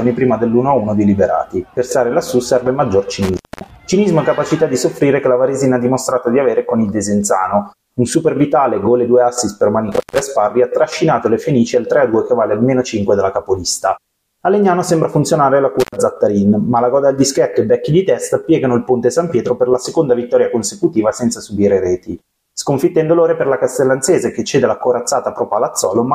prima dell'1-1 di Liberati. Per stare lassù serve maggior cinismo. Cinismo e capacità di soffrire che la Varesina ha dimostrato di avere con il Desenzano, un super vitale, gol e due assist per Manicone Gasparri ha trascinato le Fenici al 3-2 che vale almeno 5 dalla capolista. A Legnano sembra funzionare la cura Zattarin, ma la goda al dischetto e i becchi di testa piegano il Ponte San Pietro per la seconda vittoria consecutiva senza subire reti in dolore per la Castellanzese che cede la corazzata pro Palazzolo ma